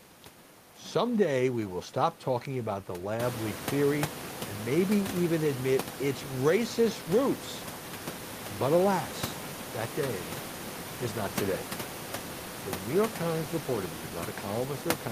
Someday we will stop talking about the lab leak theory and maybe even admit its racist roots. But alas, that day is not today. So the New York Times reporter, this is not a columnist or a